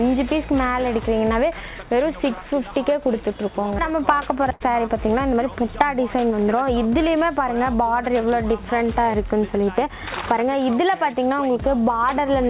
அஞ்சு பீஸ்க்கு மேலே எடுக்கிறீங்கன்னாவே வெறும் சிக்ஸ் ஃபிஃப்டிக்கே கொடுத்துட்ருக்கோம் நம்ம பார்க்க போகிற சாரீ பார்த்திங்கன்னா இந்த மாதிரி புட்டா டிசைன் வந்துடும் இதுலேயுமே பாருங்கள் பார்டர் எவ்வளோ டிஃப்ரெண்ட்டாக இருக்குதுன்னு சொல்லிட்டு பாருங்கள் இதில் பார்த்திங்கன்னா உங்களுக்கு பார்டரில்